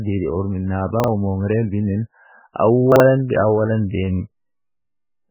didi ɔr naba ɔmɔŋ rel binen, aw walan be aw walan nden.